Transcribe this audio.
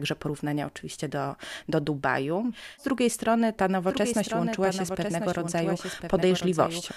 także porównania oczywiście do, do Dubaju. Z drugiej strony ta nowoczesność łączyła się z pewnego rodzaju podejrzliwością,